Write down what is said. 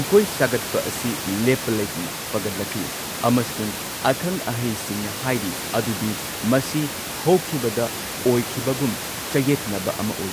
ꯁꯥꯒꯠꯄ ꯑꯁꯤ ꯂꯦꯞꯄ ꯂꯩꯇꯅ ꯐꯒꯠ ꯂꯛꯂꯤ ꯑꯃꯁꯨꯡ ꯑꯈꯪ ꯑꯍꯩꯁꯤꯡꯅ ꯍꯥꯏꯔꯤ ꯑꯗꯨꯗꯤ ꯃꯁꯤ ꯍꯧꯈꯤꯕꯗ ꯑꯣꯏꯈꯤꯕꯒꯨꯝ ꯆꯌꯦꯠꯅꯕ ꯑꯃ